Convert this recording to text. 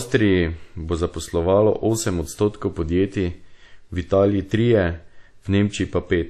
Avstriji bo zaposlovalo osem odstotkov podjetij, v Italiji trije, v Nemčiji pa pet.